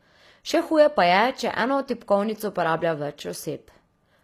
Še huje pa je, če eno tipkovnico uporablja več oseb.